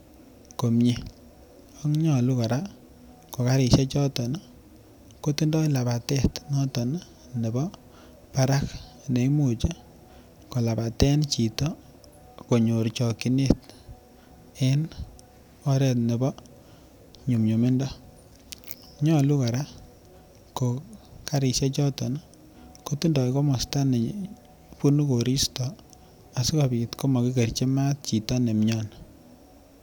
komie ak nyolu kora ko karishek choton kotindoi labatet noton nebo barak neimuch kolabaten chito konyor chokchinet en oret nebo nyumnyumindo nyolu kora ko karishek choton kotindoi komosta nebunu koristo asikobit komakikerchi maat chito neimioni.